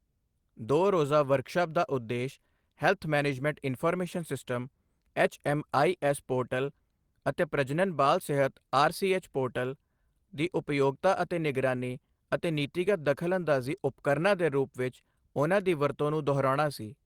ਦੋ ਰੋਜ਼ਾ ਵਰਕਸ਼ਾਪ ਦਾ ਉਦੇਸ਼ health management information system HMIS portal ਅਤੇ ਪ੍ਰਜਨਨ ਬਾਲ ਸਿਹਤ ਆਰਸੀਐਚ ਪੋਰਟਲ ਦੀ ਉਪਯੋਗਤਾ ਅਤੇ ਨਿਗਰਾਨੀ ਅਤੇ ਨੀਤੀਗਤ ਦਖਲਅੰਦਾਜ਼ੀ ਉਪਕਰਨਾਂ ਦੇ ਰੂਪ ਵਿੱਚ ਉਨ੍ਹਾਂ ਦੀ ਵਰਤੋਂ ਨੂੰ ਦੁਹਰਾਉਣਾ ਸੀ।